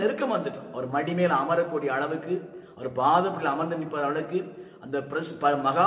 நெருக்கம் வந்துட்டோம் அவர் மடி மேல் அமரக்கூடிய அளவுக்கு அவர் பாதப்பட்டில் அமர்ந்து நிற்ப அளவுக்கு அந்த பிரசு மகா